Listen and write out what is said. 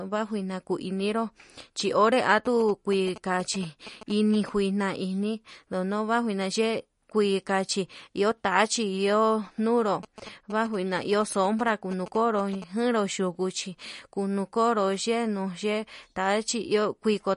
vanjuina kuu enero, chi onre atuu kui tachí ini kui na ini ndono kuajina yee kuikachi iho tachi iho nunro, banjuina iho sombra nukonro njero yukuchi kuu nukonro yenuu yee tachi iho viko